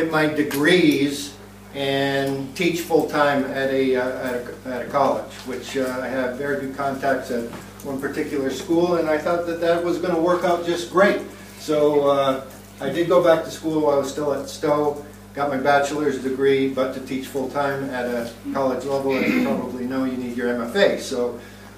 get my degrees, and teach full-time at a, uh, at a, at a college, which uh, I have very good contacts at one particular school, and I thought that that was going to work out just great. So uh, I did go back to school while I was still at Sto, got my bachelor's degree, but to teach full-time at a college level, as you probably know, you need your MFA. So